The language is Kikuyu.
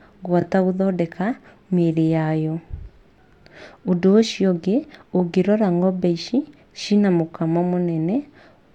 gwata gũthondeka mĩrĩ yayo, ũndũ ũcio ũngĩ ũngĩrora ng'ombe ici, cina mũkamo mũnene,